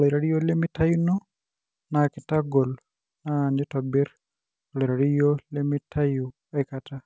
oloirerio lemitayuno na kitagol na nitobir oloirerio lemitayu eikata.